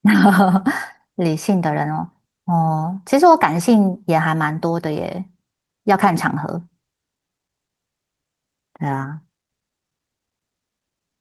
理性的人哦，哦，其实我感性也还蛮多的耶，要看场合。对啊，